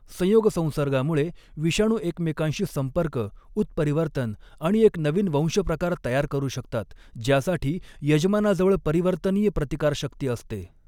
संयोगसंसर्गामुळे, विषाणू एकमेकांशी संपर्क, उत्परिवर्तन आणि एक नवीन वंशप्रकार तयार करू शकतात, ज्यासाठी यजमानाजवळ परिवर्तनीय प्रतिकारशक्ती असते.